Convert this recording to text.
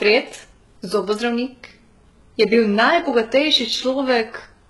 Fred, zobozdravnik, je bil najbogatejši človek,